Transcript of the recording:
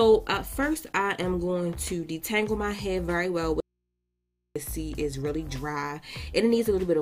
so at uh, first i am going to detangle my hair very well which can see is really dry and it needs a little bit